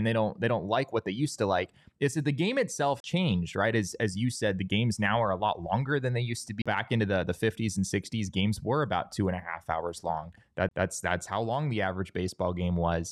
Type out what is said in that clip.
they don't they don't like what they used to like. It's that the game itself changed, right? As as you said, the games now are a lot longer than they used to be. back into the the 50s and 60s, games were about two and a half hours long. That's that's how long the average baseball game was.